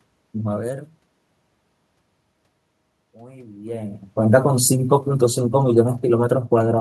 vamos A ver, muy bien. Cuenta con cinco punto cinco millones de kilómetros